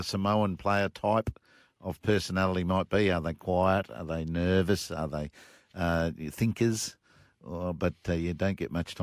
Samoan player type of personality might be. Are they quiet? Are they nervous? Are they uh, thinkers? Oh, but you don't get much